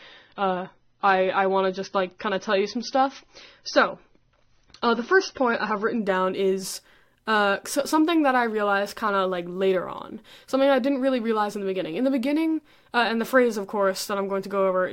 uh, I, I want to just like kind of tell you some stuff. So, uh, the first point I have written down is uh, so something that I realized kind of like later on, something I didn't really realize in the beginning. In the beginning, uh, and the phrase, of course, that I'm going to go over